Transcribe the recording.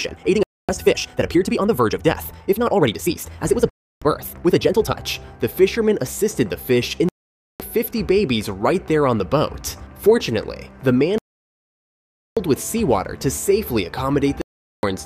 aiding a distressed fish that appeared to be on the verge of death, if not already deceased, as it was about birth. With a gentle touch, the fisherman assisted the fish in 50 babies right there on the boat. Fortunately, the man filled with seawater to safely accommodate the newborns